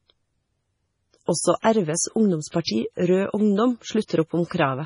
Også RVs ungdomsparti, Rød Ungdom, slutter opp om kravet.